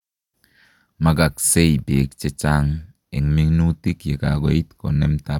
Makaksei beek chechang' eng minutik ye kakoit konem